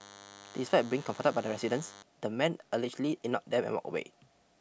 despite being confronted by the residents the man allegedly ignored them and walked away